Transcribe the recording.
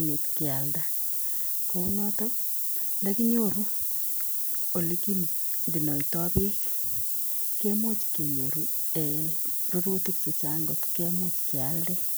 ng'et kealda. Koounoto ndakinyoru ole kiondenoitoi beek kemuch kenyoru rorutik che chang kealden.